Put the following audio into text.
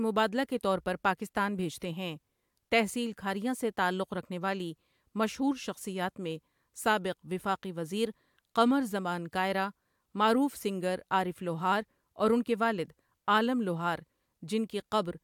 زرمبادلہ کے طور پر پاکستان بھیجتے ہیں تحصیل کھاریاں سے تعلق رکھنے والی مشہور شخصیات میں سابق وفاقی وزیر قمر زمان کائرہ، معروف سنگر عارف لوہار اور ان کے والد عالم لوہار، جن کی قبر